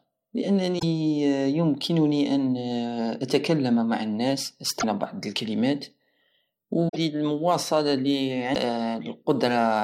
لانني يمكنني ان اتكلم مع الناس استعملة واحد الكلمات وهدي المواصلة الي القدرة-